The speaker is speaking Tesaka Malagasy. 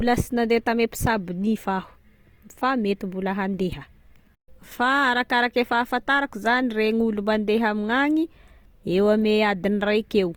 Mbola sy nandeha tame mpisabo nify aho fa mety mbola handeha, fa arakarake fahafantarako zany regny olo mandeha amigny agny eo ame adiny raiky eo.